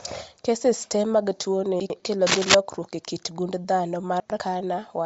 keses tee mag tuoni ikelo gi lokruok e kit gund dhano mar CANA1C